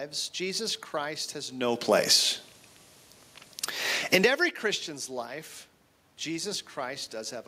Jesus Christ has no place. In every Christian's life, Jesus Christ does have